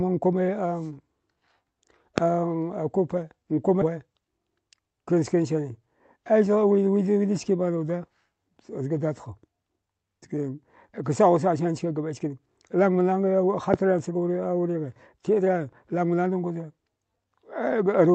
nkume a kupa ngume ghuwe kda njkansene aya zghaza wiznachske manwuda zga dadha chkin kasaəgusaə chkani gabəai chani lanmalange hatrarnsage a wurighe tiəraya langma langda nguza eh ga